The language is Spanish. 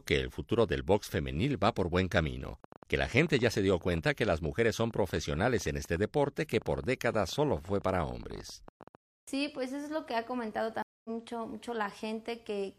que el futuro del box femenil va por buen camino, que la gente ya se dio cuenta que las mujeres son profesionales en este deporte que por décadas solo fue para hombres. Sí, pues eso es lo que ha comentado también mucho, mucho la gente que,